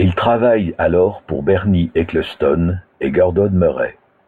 Il travaille alors pour Bernie Ecclestone et Gordon Murray.